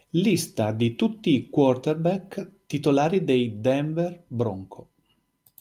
Lista di tutti i quarterback titolari dei Denver Broncos.